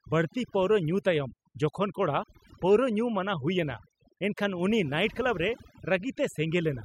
ᱵᱟᱹᱲᱛᱤ ᱯᱟᱹᱣᱨᱟᱹ ᱧᱩ ᱛᱟᱭᱚᱢ ᱡᱚᱠᱷᱚᱱ ᱠᱚᱲᱟ ᱯᱟᱹᱣᱨᱟᱹ ᱧᱩ ᱢᱟᱱᱟ ᱦᱩᱭᱮᱱᱟ ᱮᱱᱠᱷᱟᱱ ᱩᱱᱤ ᱱᱟᱭᱤᱴ ᱠᱞᱟᱵ ᱨᱮ ᱨᱟᱹᱜᱤᱛᱮᱭ ᱥᱮᱸᱜᱮᱞ ᱮᱱᱟ